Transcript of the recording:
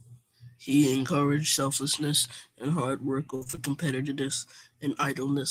He encouraged selflessness and hard work over competitiveness and idleness.